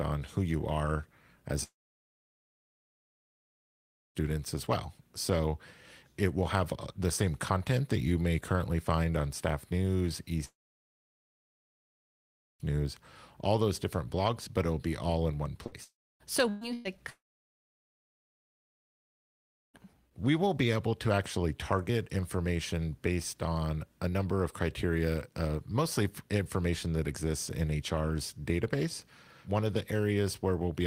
on who you are as students as well. So it will have uh, the same content that you may currently find on Staff News, ESTAD, News, all those different blogs, but it'll be all in one place. So when you say We will be able to actually target information based on a number of criteria, uh, mostly information that exists in HR's database. One of the areas where we'll be